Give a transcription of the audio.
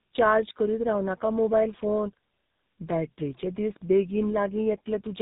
Charge करीत रावनाका mobile phone. बॅटरेचे दीस बेगीन लागीं येतले तुज्या.